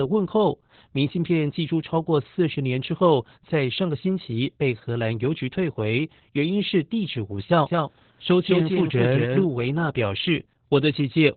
问候。明信片寄出超过四十年之后，在上个星期被荷兰邮局退回，原因是地址无效。收件负责人路维娜表示。我的姐姐